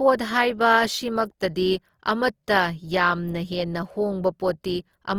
ꯄꯣꯠ ꯍꯥꯏꯕ ꯑꯁꯤꯃꯛꯇꯗꯤ ꯑꯃꯇ ꯌꯥꯝꯅ ꯍꯦꯟꯅ ꯍꯣꯡꯕ ꯄꯣꯠꯇꯤ